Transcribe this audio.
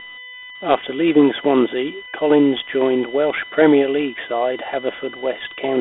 After leaving Swansea, Collins joined Welsh Premier League side Haverfordwest County.